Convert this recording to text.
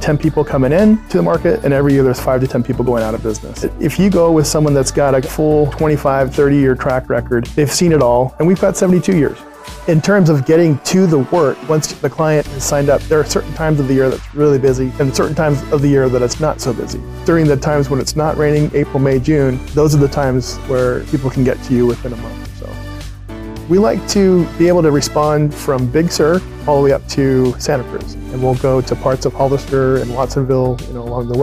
10 people coming in to the market and every year there's five to 10 people going out of business. If you go with someone that's got a full 25, 30 year track record, they've seen it all, and we've got 72 years in terms of getting to the work, once the client is signed up, there are certain times of the year that's really busy and certain times of the year that it's not so busy. During the times when it's not raining, April, May, June, those are the times where people can get to you within a month or so. We like to be able to respond from Big Sur all the way up to Santa Cruz, and we'll go to parts of Hollister and Watsonville you know, along the